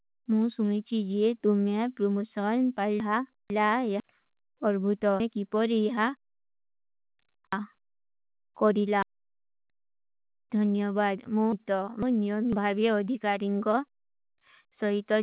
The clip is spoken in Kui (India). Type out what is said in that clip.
ମୁଂ ସୁମ୍ରିଚୀ ଜିଯେ ତୁମ୍ହେ ପ୍ରୋମୋଷନ ପାଲିଲା ଯହା। ଅର୍ଭୂତ କୀପର ଯହା କରିଲା। ଧନ୍ଯଵାଦ, ମୁଂ ନିଯମିତ ଭାଵେ ଅଧିକାରିଂଗ ସହିତ